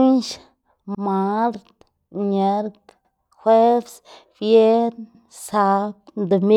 lunx mart mierk juebs biern sabd ndeming